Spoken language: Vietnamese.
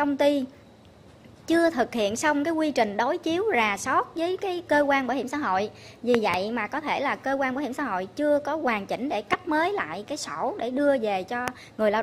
công ty chưa thực hiện xong cái quy trình đối chiếu rà soát với cái cơ quan bảo hiểm xã hội vì vậy mà có thể là cơ quan bảo hiểm xã hội chưa có hoàn chỉnh để cấp mới lại cái sổ để đưa về cho người lao